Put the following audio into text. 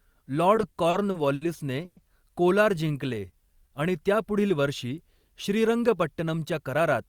Lord कॉर्नवॉलिसने कोलार जिंकले आणि त्यापुढील वर्षी श्रीरंगपट्टनमच्या करारात